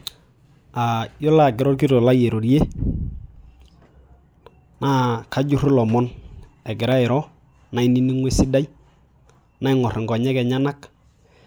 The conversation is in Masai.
Aaa yiolo aagira orkitok lai airorie naakajuru ilomon egira airo nainining'u esidai naing'or inkonyek enyanak